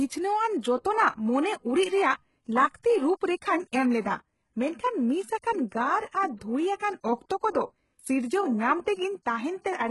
ᱵᱤᱪᱷᱱᱟᱹᱣᱟᱱ ᱡᱚᱛᱚᱱᱟᱜ ᱢᱚᱱᱮ ᱩᱨᱤᱡ ᱨᱮᱭᱟᱜ ᱞᱟᱹᱠᱛᱤ ᱨᱩᱯ ᱨᱮᱠᱷᱟᱧ ᱮᱢ ᱞᱮᱫᱟ ᱢᱮᱱᱠᱷᱟᱱ ᱢᱤᱥ ᱟᱠᱟᱱ ᱜᱟᱨ ᱟᱨ ᱫᱷᱩᱲᱤ ᱟᱠᱟᱱ ᱚᱠᱛᱚ ᱠᱚᱫᱚ ᱥᱤᱨᱡᱟᱹᱣ ᱧᱟᱢ ᱛᱮᱜᱮᱧ ᱛᱟᱦᱮᱱ ᱛᱮ